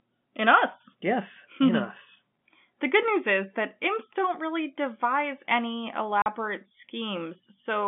in us. Yes, in us. The good news is that imps don't really devise any elaborate schemes, so